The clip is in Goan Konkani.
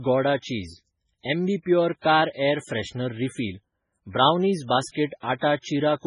Gauda cheese, Ambi Pur car air freshener refill, brownies basket आटा चिरा